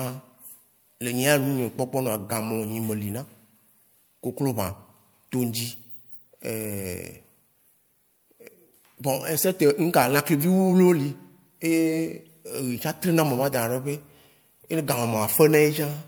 ma, le nyeya nu nye Kpɔkpɔnua, gamɔ̃ e nyi be lina. Kokloʋã todzi, bon eset lãklivi wliwliwo li ye, eyi tsã trena mɔ̃ nawɔ danaɖe be, ne gamɔ̃ ma fe na ye tsã,